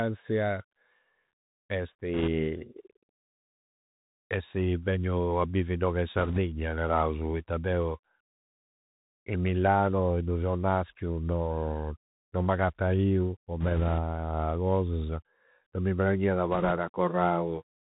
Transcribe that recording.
s'infanzia esti, essi benniu a bivvi innoga in Sardegna narausu poitta deu in Milano, innui seu naschiu, non m'agattaiu po meda cosasa. Non mi praghiada abarrare accorrau